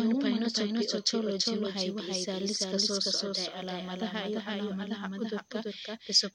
Human Phenotype Ontology waxay bixisaa liiska soo socda ee calaamadaha iyo calaamadaha cudurka